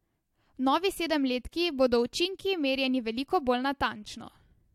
V novi sedemletki bodo učinki merjeni veliko bolj natančno.